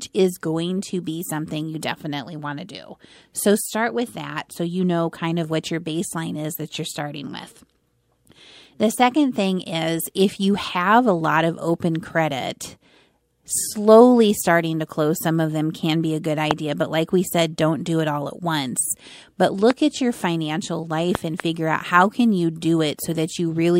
is going to be something you definitely want to do. So, start with that so you know kind of what your baseline is that you're starting with. The second thing is if you have a lot of open credit, slowly starting to close some of them can be a good idea. But like we said, don't do it all at once. But look at your financial life and figure out how can you do it so that you really